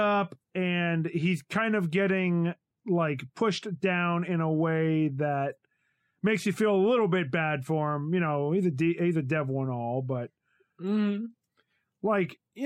up and he's kind of getting like pushed down in a way that makes you feel a little bit bad for him. You know, he's a, de- he's a devil and all, but. Mm-hmm. Like you